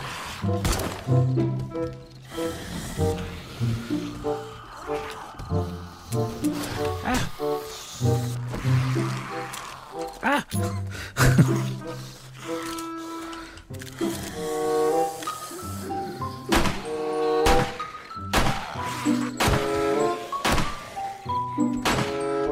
아!